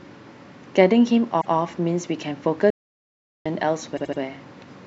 getting him off means we can focus elsewhere